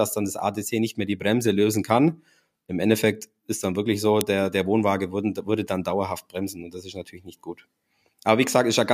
dass dann das ATC nicht mehr die Bremse lösen kann. Im Endeffekt ist dann wirklich so, der, der Wohnwagen würde, würde dann dauerhaft bremsen und das ist natürlich nicht gut. Aber wie gesagt, ist ja